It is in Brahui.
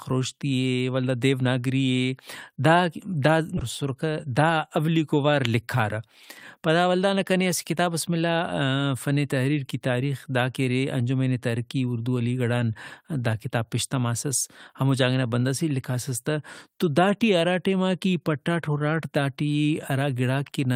خُشتی اے ولدا دیوناگری اے داک دا اسرکہ دا اولیکو وار لکھارہ پدا ولدانا کنے اسہ کتابس ملا فن تحریر کی تاریخ دا کہ ارے انجمن تحریک اردو علی گڑھ آن دا کتاب پیشتماسس ہمو جاگہ نا بندغس ہی لکھاسس تہ تو داٹی ہرا ٹائماکہ ای پٹاٹ ہُراٹ دا ٹی ہرا گڑاک کہ